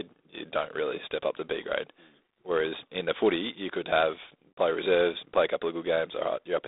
you don't really step up to B grade. Whereas in the footy, you could have play reserves, play a couple of good games. All right, you're up